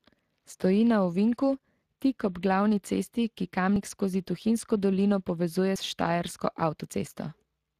Stoji na ovinku tik ob glavni cesti, ki Kamnik skozi Tuhinjsko dolino povezuje s štajersko avtocesto.